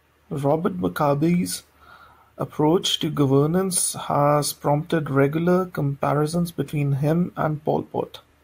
Robert Mugabe's approach to governance has prompted regular comparisons between him and Pol Pot.